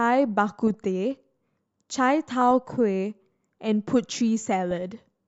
Cai Bak Kut Teh chai tow kway and Putri Salad